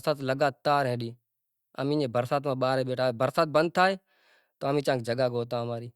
وہوارائیجسے اتا رے کھیریاں ماہ، کھیریاں میں بیزاں مہیناں جیوو کر ایئاں ری فل موسم ہوئے